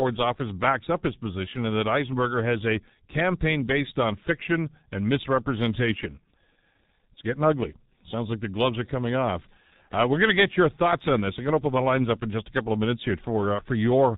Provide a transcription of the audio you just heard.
Ford's office backs up his position and that Eisenberger has a campaign based on fiction and misrepresentation. It's getting ugly. Sounds like the gloves are coming off. Uh, we're going to get your thoughts on this. I'm going to open the lines up in just a couple of minutes here for uh, for your